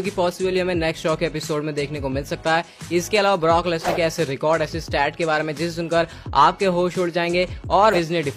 कि पॉसिबली हमें next show के एपिसोड में देखने को मिल सकता है इसके अलावा ब्रॉक लेसनर के ऐसे रिकॉर्ड ऐसे स्टैट के बारे में जिसे सुनकर आपके होश उड़ जाएंगे और मिज ने